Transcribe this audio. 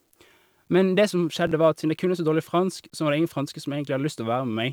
Men det som skjedde, var at siden jeg kunne så dårlig fransk, så var det ingen franske som egentlig hadde lyst å være med meg.